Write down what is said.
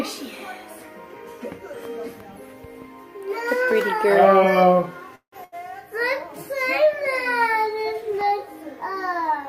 she is. The pretty girl. Oh.